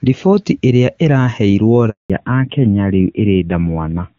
riboti ĩria ĩraheirwo raiya a Kenya rĩu irĩnda mwana